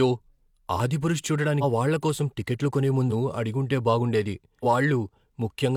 "ఆదిపురుష్" చూడటానికి వాళ్ళ కోసం టిక్కెట్లు కొనే ముందు అడిగుంటే బాగుండేది. వాళ్ళు, ముఖ్యంగా